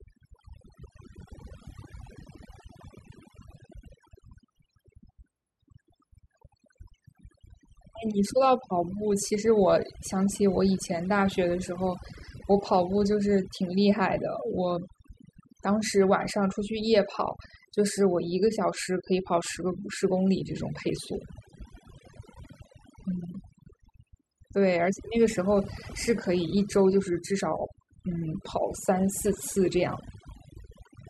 哎你说到跑步，其实我想起我以前大学的时候，我跑步就是挺厉害的。我当时晚上出去夜跑，就是我一个小时可以跑十个十公里这种配速。嗯，对，而且那个时候是可以一周就是至少嗯跑三四次这样。